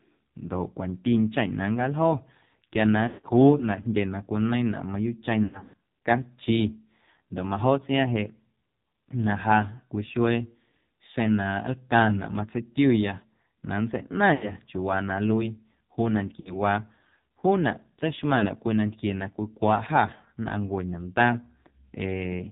ndoꞌ cwanti ncheⁿ na nncaljo quia na nncjuꞌnaꞌ jndye na cwineiiⁿnaꞌ mayuuꞌcheⁿ na cachi ndoꞌ majoꞌ tsꞌiaaⁿꞌ jeꞌ na cwii xuee xeⁿ na nlcaⁿnaꞌ matseitiuya na nntseiꞌnaⁿya chiuuwaa na nluii juu nantquiewaa juunaꞌ tseixmaⁿnaꞌ cwii nantquie cwicwaaꞌjâ nnꞌaⁿncue ñomndaa ee